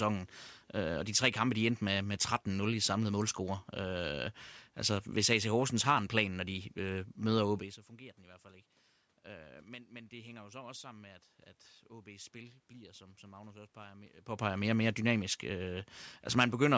sæsonen. Øh, og de tre kampe, de endte med, med 13-0 i samlet målscore. Øh, altså, hvis AC Horsens har en plan, når de øh, møder OB, så fungerer den i hvert fald ikke. Øh, men, men det hænger jo så også sammen med, at, at OB's spil bliver, som, som Magnus også peger, påpeger, mere og mere dynamisk. Øh, altså, man begynder